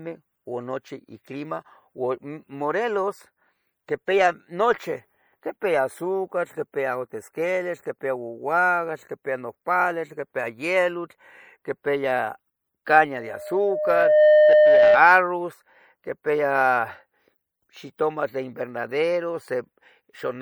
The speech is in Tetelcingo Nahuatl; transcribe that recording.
o nochi in clima. Morelos quipeya nocheh, quipiya azúcar, quipiya quesqueles, quipiya gagauax, quipeya nopales, quepeya yelotl, quepeya caña de azúcar, quepeya arruz, quepeya xitumatl de invernadero,